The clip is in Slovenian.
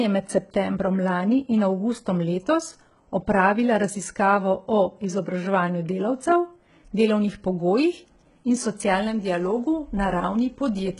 med septembrom lani in avgustom letos opravila raziskavo o izobraževanju delavcev, delovnih pogojih in socialnem dialogu na ravni podjetja.